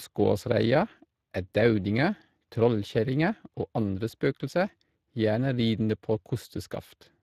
Åsgårdsreia er daudinger, trollkjerringer, og andre spøkelser, gjerne ridende på kosteskaft.